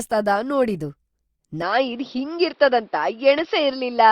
ಅದ ನೋಡ್‌ ಇದು! ನಾ ಇದ್‌ ಹಿಂಗಿರ್ತದಂತ ಎಣಸೇ ಇರ್ಲಿಲ್ಲ!